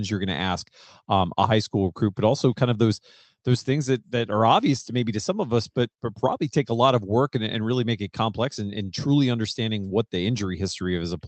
you're going to ask um, a high school recruit, but also kind of those those things that that are obvious to maybe to some of us, but but probably take a lot of work and, and really make it complex and, and truly understanding what the injury history of as a